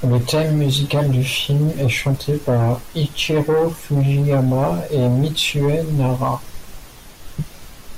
Le thème musical du film est chanté par Ichirō Fujiyama et Mitsue Nara.